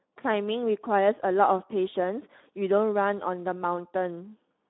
climbing requires a lot of patience you don't run on the mountain